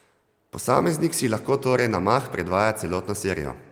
Posameznik si lahko torej na mah predvaja celotno serijo.